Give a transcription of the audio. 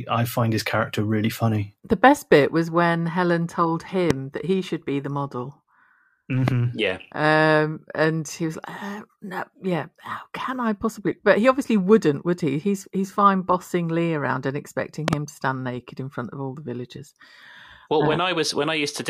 I find his character really funny. The best bit was when Helen told him that he should be the model. Mm-hmm. Yeah, um, and he was like, uh, "No, yeah, how can I possibly?" But he obviously wouldn't, would he? He's he's fine bossing Lee around and expecting him to stand naked in front of all the villagers. Well, uh, when I was when I used to